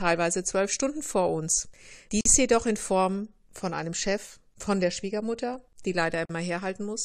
teilweise zwölf Stunden vor uns. Dies jedoch in Form von einem Chef, von der Schwiegermutter, die leider immer herhalten muss,